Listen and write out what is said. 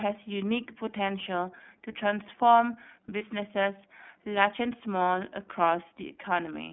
has unique potential to transform businesses large and small across the economy